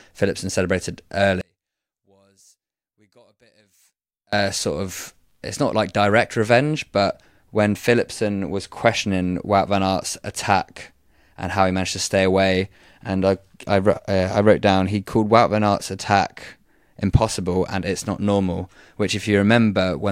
Philipsen celebrated early, was we got a bit of uh, sort of it's not like direct revenge, but when Philipsen was questioning Wout van Aert's attack and how he managed to stay away, and I I, uh, I wrote down he called Wout van Aert's attack impossible and it's not normal. Which, if you remember, when